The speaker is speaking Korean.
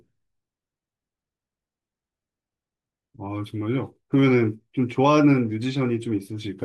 아, 정말요? 그러면은 좀 좋아하는 뮤지션이 좀 있으실까요?